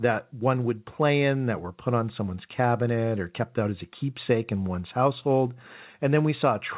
that one would play in that were put on someone's cabinet or kept out as a keepsake in one's household. And then we saw